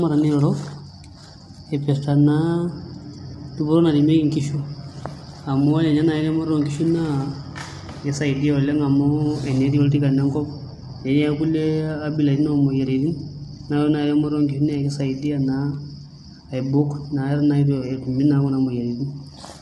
airoro ipirta naa dupoto naremieki nkishu amu ore ninye naai eremoto oonkishu naa kisaidia oleng' amu tenetii oltikana enkop ashu kulie abilaitin oomuoyairitin naa ore eremoto oonkishu na kisaidia naa aibok naa pee metum nkishu kuna moyiaritin.